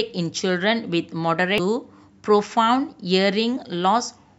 take in children with moderate to profound hearing loss